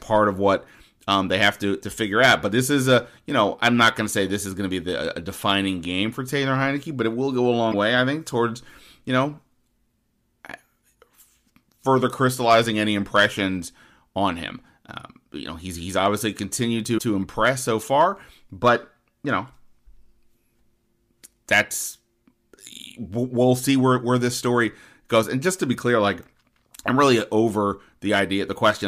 part of what um, they have to, to figure out. But this is a, you know, I'm not going to say this is going to be the, a defining game for Taylor Heinicke, but it will go a long way, I think, towards, you know, further crystallizing any impressions on him. Um, you know, he's he's obviously continued to to impress so far, but you know, that's we'll see where where this story goes. And just to be clear, like I'm really over the idea, the question